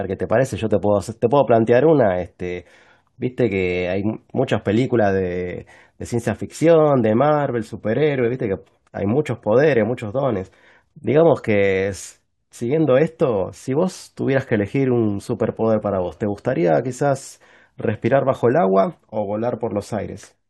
ver qué te parece, yo te puedo hacer- te puedo plantear una, este, Viste que hay mu- muchas películas de, de ciencia ficción, de Marvel, superhéroes, viste que hay muchos poderes, muchos dones. Digamos que s- siguiendo esto, si vos tuvieras que elegir un superpoder para vos, ¿te gustaría quizás respirar bajo el agua o volar por los aires?